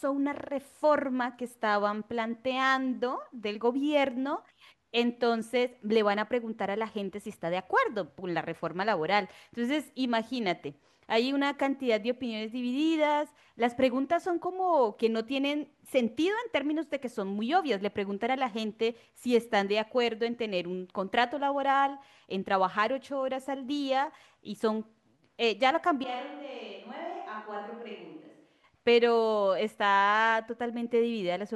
una reforma que estaban planteando del gobierno, entonces le van a preguntar a la gente si está de acuerdo con la reforma laboral. Entonces, imagínate, hay una cantidad de opiniones divididas. Las preguntas son como que no tienen sentido en términos de que son muy obvias. Le preguntan a la gente si están de acuerdo en tener un contrato laboral, en trabajar ocho horas al día, y son, eh, ya lo cambiaron de nueve a cuatro preguntas, pero está totalmente dividida las